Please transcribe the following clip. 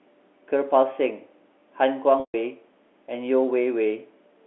Kirpal Singh Han Guangwei and Yeo Wei Wei